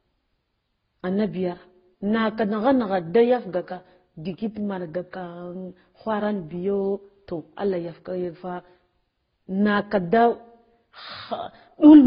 annabiyar maka nigha nigha da yatgaka digit mengaka khwaranbiyo toh allah yafgan yaf nnaka da kha ɗul